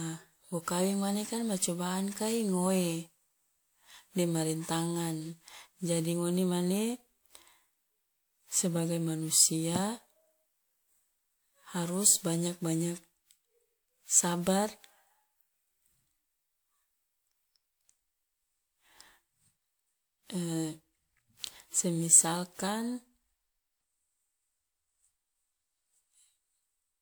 wo kawing mane kan ma cobaan kai ngoe, dema rintangan, jadi ngone mane sebagai manusia harus banyak banyak sabar, semisalkan